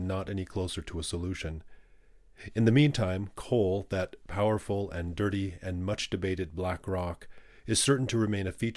not any closer to a solution. In the meantime, coal, that powerful and dirty and much debated black rock, is certain to remain a feature